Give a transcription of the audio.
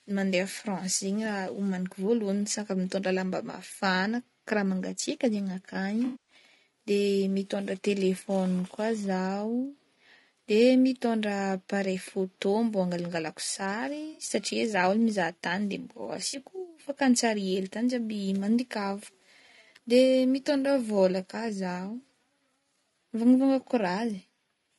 mandeha France zegny raha homaniko vôlohany amy sac, mitôndra lamba mafana, karaha mangatsiaka zegny akagny, de mitôndra telefony koa zaho, de mitôndra appareil photo mbô hangalangalako sary, satria zaho ôlo mizaha tany de mbô asiako fankantsary hely tany jiaby handikavako, mitôndra vôla ka zaho hivangavangako raha.